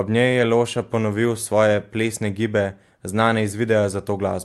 Ob njej je Loša ponovil svoje plesne gibe, znane iz videa za to